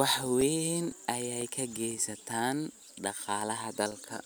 Wax weyn ayey ka geystaan ??dhaqaalaha dalka.